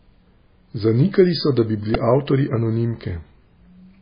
Zanikali so, da bi bili avtorji anonimke.